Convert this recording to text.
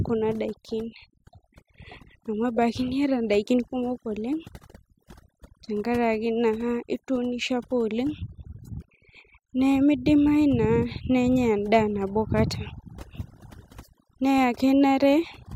kuna dakini amu enaki niata ndakin kumok tenkaraki na ituunishe apa oleng nemidimai na nenyae endaa nabokata na kenare